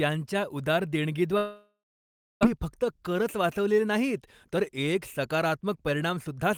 त्यांच्या उदार देणगीद्वारे आम्ही फक्त करच वाचवलेले नाहीत, तर एक सकारात्मक परिणामसुद्धा